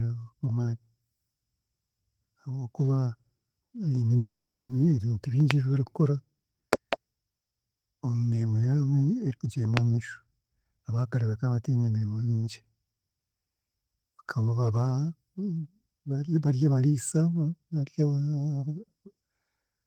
kw'amaani ahabw'okuba biine ebintu bingi ebi barikukora niimanya emirimo erikugyenda omumiisho. Abaakare bakaba batiine mirimo mingi, bakaba baba bari bari abariisa, bari